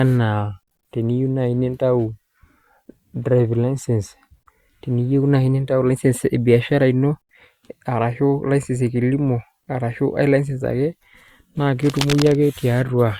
enaa teniyieu naai nintau license e biashara ino arashu license e kilimo arashu license nkae ake naa ketumoyu ake tina